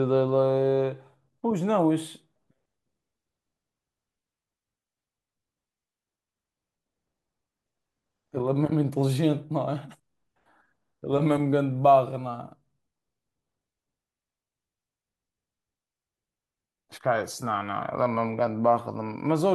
dele é. Pois não, isso. Ele é mesmo inteligente, não é? Ele é mesmo grande barra, não é? Esquece, não, não, ela é uma grande barra. não- Mas